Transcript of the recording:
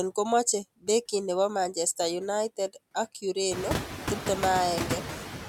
komoche Beki nebo Manchester United ak Ureno 21